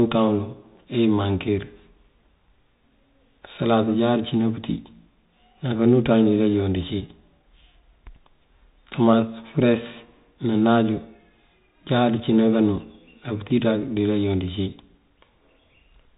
utaŋ wul emankir. Salad jáţ uncína pëtí ná kanúţañ wí bajoon ucí. Tomat feres ná náajo jáţ uncína kanú apëtí wí bajoon ucí.